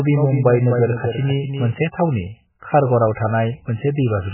नवी मुम्बाइ नोगोर खाथिनि मोनसे थावनि खारघराव थानाय मोनसे दै-बाज्रुम।